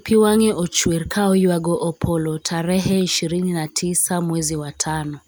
pi wange och'wer ka oywago Opollo tarehe ishirini na tisa mwezi wa tano